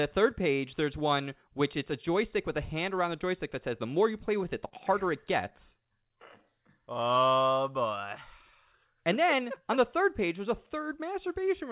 third page there's one which it's a joystick with a hand around the joystick that says the more you play with it, the harder it gets. Oh boy! And then on the third page there's a third masturbation